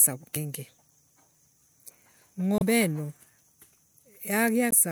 kengi. Ngombe ino yagia gacau.